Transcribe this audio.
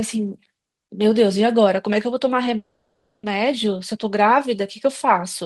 assim: Meu Deus, e agora? Como é que eu vou tomar remédio se eu tô grávida? O que que eu faço?